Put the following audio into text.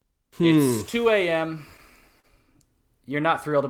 Hmm. It's 2 a.m. You're not thrilled